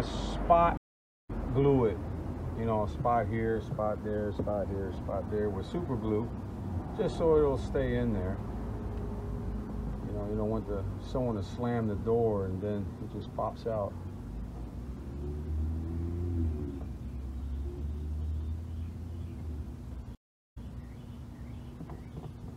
to spot glue it. You know, spot here, spot there, spot here, spot there with super glue, just so it'll stay in there know, you don't want the someone to slam the door and then it just pops out.